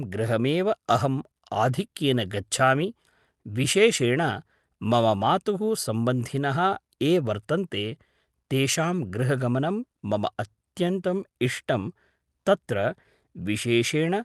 गृहमेव अहम् आधिक्येन गच्छामि विशेषेण मम मातुः सम्बन्धिनः ये वर्तन्ते तेषां गृहगमनं मम अत्यन्तम् इष्टं तत्र विशेषेण